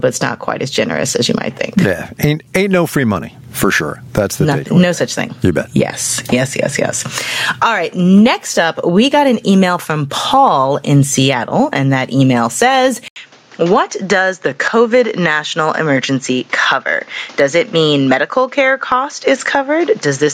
but it's not quite as generous as you might think. Yeah, ain't ain't no free money for sure. That's the Nothing, No such thing. You bet. Yes, yes, yes, yes. All right. Next up, we got an email from Paul in Seattle, and that email says. What does the COVID national emergency cover? Does it mean medical care cost is covered? Does this